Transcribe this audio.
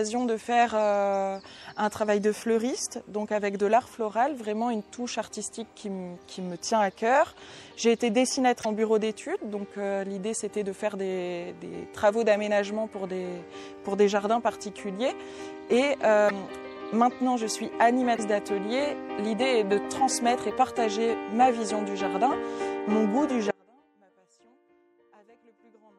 de faire euh, un travail de fleuriste, donc avec de l'art floral, vraiment une touche artistique qui, me tient à cœur. J'ai été dessinatrice en bureau d'études, donc euh, l'idée c'était de faire des, travaux d'aménagement pour des, pour des jardins particuliers. Et Maintenant, je suis animatrice d'atelier. L'idée est de transmettre partager ma vision du jardin, mon goût du jardin,